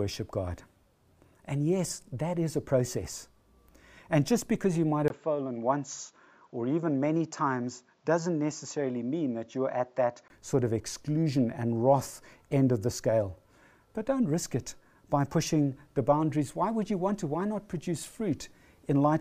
worship God. And yes, that is a process. And just because you might have fallen once or even many times doesn't necessarily mean that you're at that sort of exclusion and wrath end of the scale. But don't risk it by pushing the boundaries. Why would you want to? Why not produce fruit in light